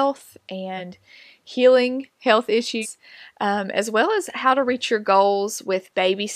health and healing health issues, um, as well as how to reach your goals with baby